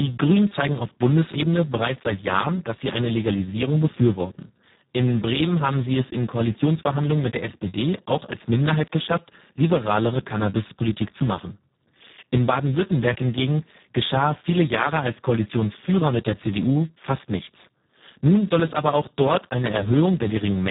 Die Grünen zeigen auf Bundesebene bereits seit Jahren, dass sie eine Legalisierung befürworten. In Bremen haben sie es in Koalitionsverhandlungen mit der SPD auch als Minderheit geschafft, liberalere Cannabispolitik zu machen. In Baden-Württemberg hingegen geschah viele Jahre als Koalitionsführer mit der CDU fast nichts. Nun soll es aber auch dort eine Erhöhung der geringen